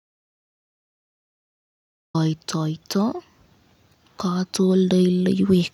elekikoytoto katoldoloiywek